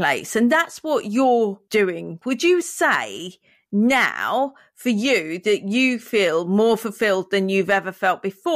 place. And that's what you're doing. Would you say now for you that you feel more fulfilled than you've ever felt before